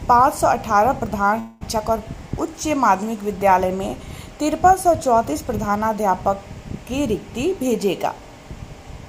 पाँच सौ अठारह प्रधान शिक्षक और उच्च माध्यमिक विद्यालय में तिरपन सौ चौंतीस प्रधानाध्यापक की रिक्ति भेजेगा